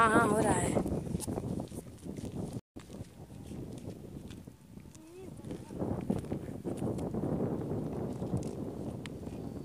हाँ हो रहा है